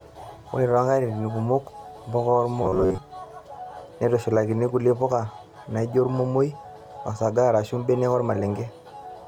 Ore too nkatitin kumok mbuka ormomoi neitushulakini kulie puka naijio ormomoi, osaga arashu mbenek ormalenge.